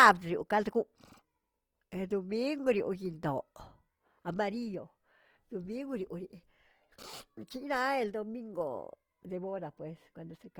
sabd kald goon, domingw yinꞌdoꞌo, amarillo, domingwrioriꞌ chiꞌgnaꞌl eldomingoꞌ de bodas pues cuando se